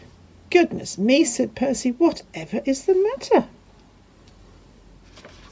Goodness me, said Percy, whatever is the matter?